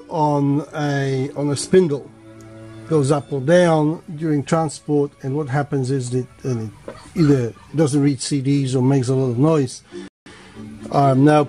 on a on a spindle, goes up or down during transport, and what happens is that it either doesn't read CDs or makes a lot of noise, I'm now